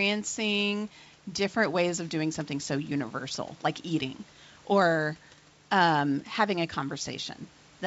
experiencing different ways of doing something so universal, like eating or um, having a conversation,